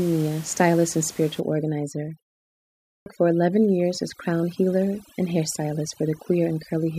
Sudanese stylist and spiritual organizer. worked for 11 years as crown healer and hairstylist for the queer and curly hair